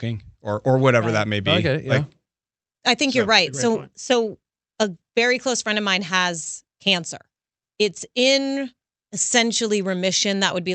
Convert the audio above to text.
or, or whatever right. that may be? Okay, yeah. Like, I think so, you're right. So, point. so a very close friend of mine has cancer. It's in essentially remission. That would be